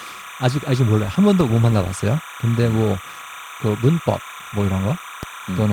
아직 아직 몰라요. 한 번도 못 만나봤어요. 근데 음. 뭐그 문법 뭐 이런 거 음. 또는